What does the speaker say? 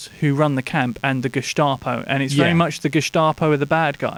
who run the camp and the Gestapo, and it's yeah. very much the Gestapo are the bad guys,